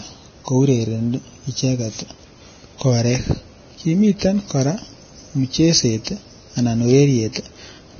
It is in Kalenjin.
kourereni icheget iih koreek, kimiten koraa mchezeet anan ureryeet